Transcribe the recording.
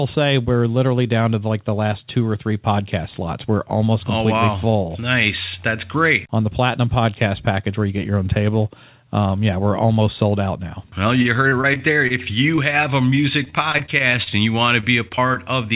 say we're literally down to like the last two or three podcast slots. We're almost oh, completely oh, wow. full. Nice, that's great. On the platinum podcast package, where you get your own table, um, yeah, we're almost sold out now. Well, you heard it right there. If you have a music podcast and you want to be a part of